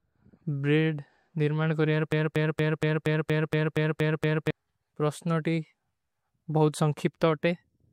ବ୍ରେଡ ନିର୍ମାନ କରେଯାର ପ୍ରସ୍ଟନୋଟୀ ବହୁତ ସଂଖିପ୍ତ ଅଟେ